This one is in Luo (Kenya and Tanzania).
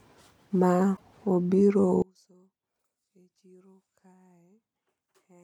ma obiro uso e chiro kae